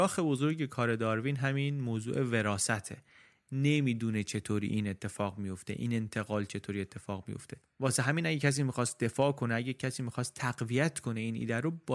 بزرگ کار داروین همین موضوع وراسته نمیدونه چطوری این اتفاق میفته این انتقال چطوری اتفاق میفته واسه همین اگه کسی میخواست دفاع کنه اگه کسی میخواست تقویت کنه این ایده رو